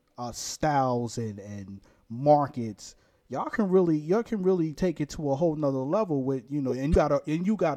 uh styles and and markets y'all can really y'all can really take it to a whole nother level with you know and got a and you got